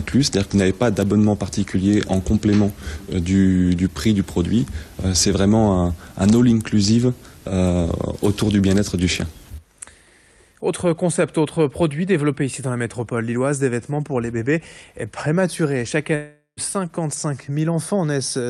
inclus, c'est-à-dire que vous n'avez pas d'abonnement particulier en complément euh, du, prix du produit. Euh, c'est vraiment un all-inclusive autour du bien-être du chien. Autre concept, autre produit développé ici dans la métropole lilloise, des vêtements pour les bébés prématurés. Chaque année, 55 000 enfants naissent euh,